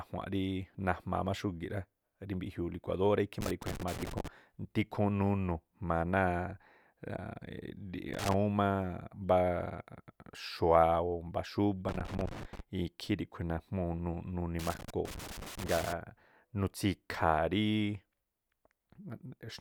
ajua̱n riíꞌ najma má xúgi̱ꞌ rá rímbiꞌjiuu likuadórá ikhí má riꞌkhui̱ ejmaa tikhun, tikhuun nunu̱ jma̱a xuwaa o̱ mbá xúbá najmúu̱ ikhí ríꞌkhu̱ najmúu̱ nuni̱ makoo̱ꞌ ngaa̱ nutsi̱kha̱a̱ rí